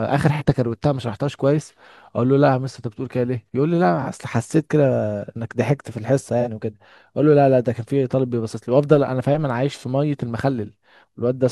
اخر حته كروتها ما شرحتهاش كويس اقول له لا يا مستر انت بتقول كده ليه يقول لي لا اصل حسيت انك ضحكت في الحصه يعني وكده اقول له لا لا ده كان في طالب بيبصص لي وافضل انا فاهم انا عايش في ميه المخلل الواد ده